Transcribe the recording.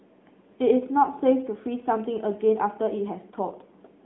it is not safe to freeze something again after it has thawed